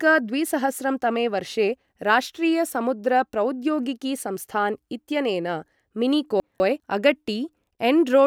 द्विसहस्रं तमे वर्षे राष्ट्रीय समुद्र प्रौद्योगिकी संस्थान् इत्यनेन मिनिकोय्, अगट्टी, एण्ड्रोट्